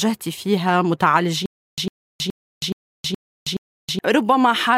واجهت فيها متعالجين ربما حالة